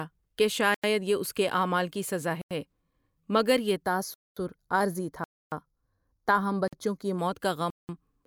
کہ شاید یہ اس کے اعمال کی سزا ہے، مگر یہ تاثر عارضی تھا تاہم بچوں کی موت کا غم